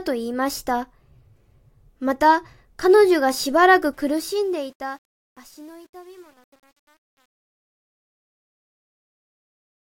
と言いました。また、彼女がしばらく苦しんでいた足の痛みもなくなりました。この女性は